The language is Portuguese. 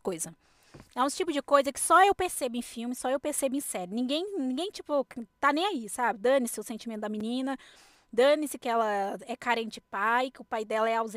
coisas. É um tipo de coisa que só eu percebo em filme, só eu percebo em série. Ninguém, ninguém tipo, tá nem aí, sabe? Dane-se o sentimento da menina. Dane-se que ela é carente pai, que o pai dela é ausente